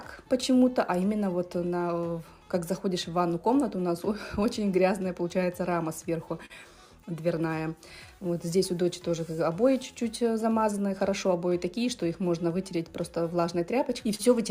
так почему-то, а именно вот на, как заходишь в ванную комнату, у нас очень грязная получается рама сверху дверная. Вот здесь у дочи тоже обои чуть-чуть э, замазаны. Хорошо, обои такие, что их можно вытереть просто влажной тряпочкой. И все